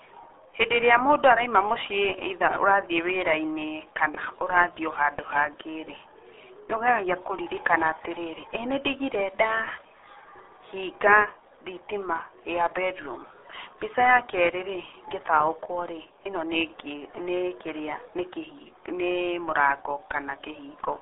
hĩndĩ ĩrĩa mũndũ araũma mũciĩ either ũrathiĩe wĩrainĩ kana ũrathiĩ ohandũ hangĩ rĩ nĩũgetharia kũririkana atĩrĩrĩ ,ĩĩ nĩndigire ndahinga thitima ya bedroom?,mbica ye kerĩ rĩ ngĩtaũkwa rĩ ĩno nĩnĩ mũrango kana kĩhingo,